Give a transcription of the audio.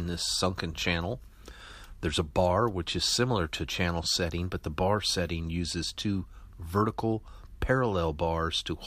this sunken channel. There's a bar, which is similar to channel setting, but the bar setting uses two vertical parallel bars to